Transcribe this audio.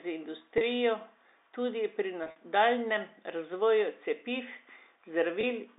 z industrijo tudi pri nadaljnjem razvoju cepiv, zdravil